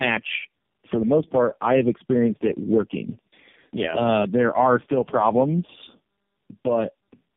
match for the most part i have experienced it working yeah uh, there are still problems but